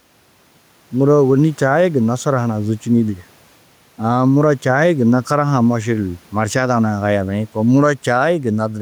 Muro ôwonni čai gunna suraa hunã zûčuni dige. Aã muro čai gunna karaha-ã mašil, maršada hunã giyiriĩ koo. Muro čai gunna